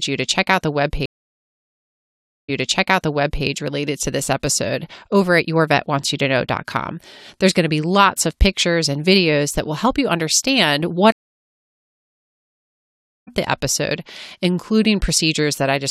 you to check out the webpage related to this episode over at yourvetwantsyoutoknow.com. There's going to be lots of pictures and videos that will help you understand what the episode, including procedures that I